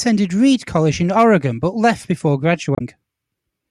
attended Reed College in Oregon but left before graduating.